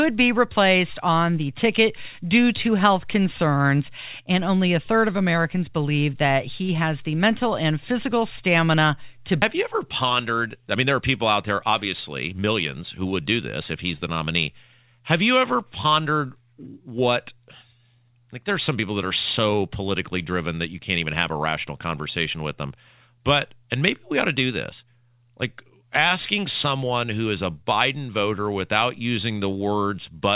could be replaced on the ticket due to health concerns. And only a third of Americans believe that he has the mental and physical stamina to Have you ever pondered? I mean, there are people out there, obviously, millions millions who would do this if he's the nominee. Have you ever pondered what like there's some people that are so politically driven that you can't even have a rational conversation with them. But and maybe we ought to do this. Like asking someone who is a Biden voter without using the words but